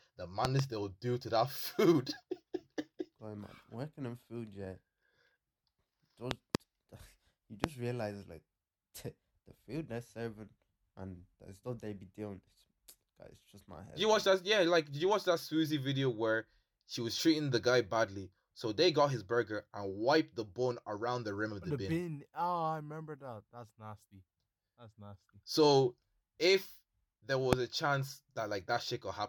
the madness they will do to that food. I'm working on food, yeah. you just realize like t- the food they're serving and it's not they be doing, it's it's just my head. You watch that? Yeah, like did you watch that Susie video where she was treating the guy badly? So they got his burger and wiped the bone around the rim of the, the bin. bin. Oh, I remember that. That's nasty. That's nasty. So if there was a chance that like that shit could happen